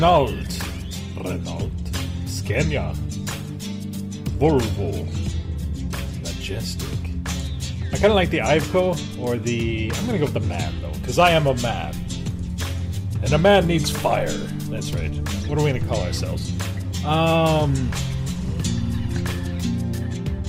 Renault, Renault, Scania, Volvo, Majestic. I kind of like the Iveco or the. I'm gonna go with the man though, because I am a man. And a man needs fire. That's right. What are we gonna call ourselves? Um.